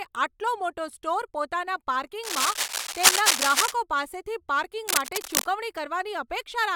આટલો મોટો સ્ટોર પોતાના પાર્કિંગમાં તેમના ગ્રાહકો પાસેથી પાર્કિંગ માટે ચૂકવણી કરવાની અપેક્ષા